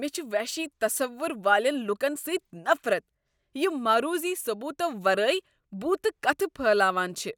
مےٚ چھ وحشی تصور والین لوکن سۭتۍ نفرت یم معروضی ثبوتو ورٲیۍ بُوتہ کتھٕ پھہلاوان چھ۔